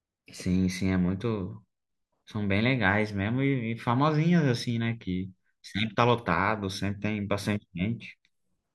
Sim, sim, é muito. São bem legais mesmo e, e famosinhas assim, né? Que sempre tá lotado, sempre tem bastante gente.